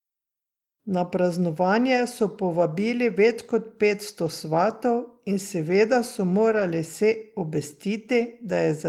Na praznovanje so povabili več kot petsto svatov in seveda so morali vse obvestiti, da je